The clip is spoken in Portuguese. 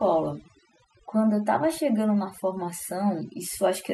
escola. Quando eu estava chegando na formação, isso acho que eram